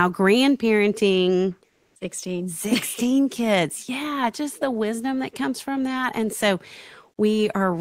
grandparenting. 16. 16 kids. Yeah, just the wisdom that comes from that. And so we are